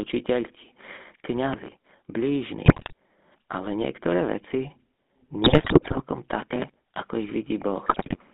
učiteľky, kňazi, blížni. Ale niektoré veci nie sú celkom také, ako ich vidí Boh.